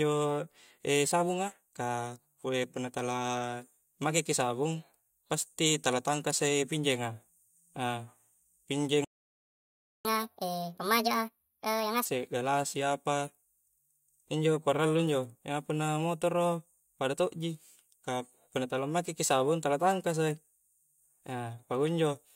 injo sabung a, ka punna tala make ki sabung pasti tala tangkasai, pinjeng a, pinjenga, pammaja a, iya ngasek galasi apa, injo parallu injo iya punna motoro pada to ji, ka punna tala make ki sabung tala tangkasai, pakunjo